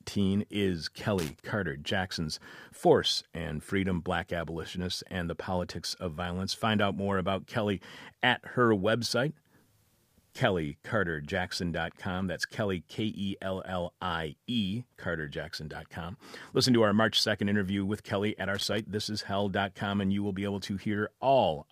is Kellie Carter Jackson's Force and Freedom Black Abolitionists and the Politics of Violence. Find out more about Kellie at her website, kelliecarterjackson.com. That's Kellie, K E L L I E, carterjackson.com. Listen to our March 2nd interview with Kellie at our site, thisishell.com, and you will be able to hear all